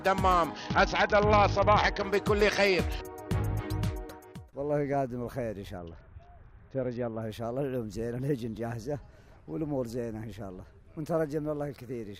للدمام أسعد الله صباحكم بكل خير والله قادم الخير إن شاء الله في رجال الله إن شاء الله الأم زينة الهجن جاهزة والأمور زينة إن شاء الله ونترجى من الله الكثير إن